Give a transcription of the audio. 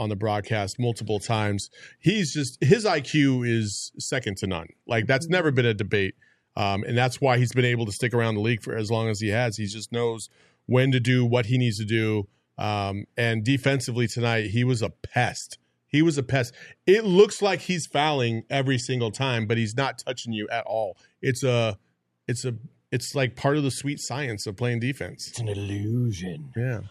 on the broadcast multiple times. He's just his IQ is second to none. Like that's mm-hmm. never been a debate, um, and that's why he's been able to stick around the league for as long as he has. He just knows when to do what he needs to do. Um, and defensively tonight, he was a pest. He was a pest. It looks like he's fouling every single time, but he's not touching you at all. It's a it's a it's like part of the sweet science of playing defense. It's an illusion. Yeah.